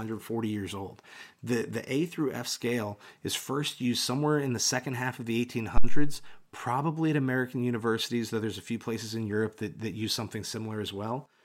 140 years old. The, the A through F scale is first used somewhere in the second half of the 1800s, probably at American universities, though there's a few places in Europe that, that use something similar as well.